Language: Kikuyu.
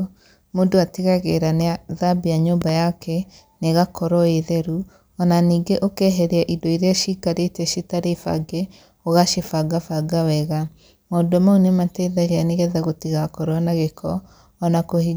mũndũ atigagĩrĩra nĩathambia nyũmba yake negakorwo ĩĩ theru ona ningĩ ũkeheria indo irĩa cikarĩte citarĩ bange ũgacibangabanga wega. Maũndũ mau nĩmateithagia nĩgetha gũtigakorowo na gĩko ona kũhingũra